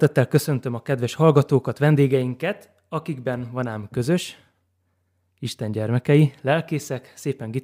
szeretettel köszöntöm a kedves hallgatókat, vendégeinket, akikben van ám közös, Isten gyermekei, lelkészek, szépen